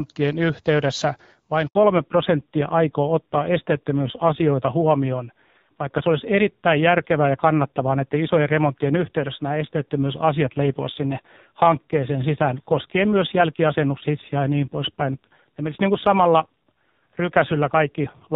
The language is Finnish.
remonttien yhteydessä vain 3 prosenttia aikoo ottaa esteettömyysasioita huomioon, vaikka se olisi erittäin järkevää ja kannattavaa, että isojen remonttien yhteydessä nämä esteettömyysasiat leipoa sinne hankkeeseen sisään. Koskee myös jälkiasennushisia ja niin poispäin. Ne menisivät niin samalla rykäsyllä kaikki